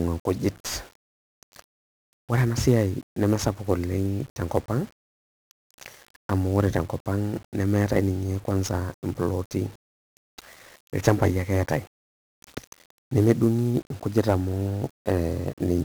inkujit, ore ena siai neme sapuk oleng' tenkop aang',amu ore tenkop aang' nemeatai ninye plot, ilchambai ake eatai, nemedung'i inkujit amu